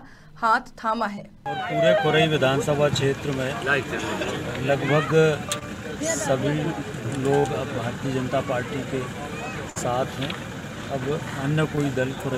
हाथ थामा है और पूरे खुरई विधानसभा क्षेत्र में लगभग सभी लोग अब भारतीय जनता पार्टी के साथ हैं अब अन्य कोई दल खुरई